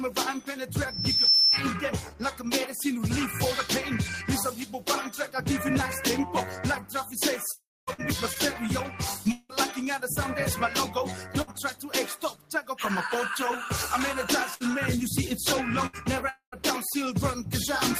my rhyme penetrate deep your brain. Then, like a medicine, relief for the pain. Listen, hip hop bang track, I give you nice tempo. Like traffic says, sing along with my stereo. Musalaki the sound is my logo Don't try to act stop, come como pocho I'm in a dancing man, you see it so long Never down, still run cause I'm